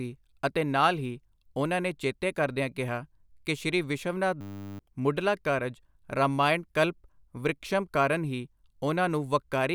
ਸੀ ਅਤੇ ਨਾਲ ਹੀ ਉਨ੍ਹਾਂ ਨੇ ਚੇਤੇ ਕਰਦੀਆਂ ਕਿਹਾ ਕਿ ਸ਼੍ਰੀ ਵਿਸ਼ਵਨਾਥ ਮੁਢਲਾ ਕਾਰਜ ਰਾਮਾਇਣ ਕਲਪ-ਵ੍ਰਿਕਸ਼ਮ ਕਾਰਨ ਹੀ ਉਨ੍ਹਾਂ ਨੂੰ ਵੱਕਾਰੀ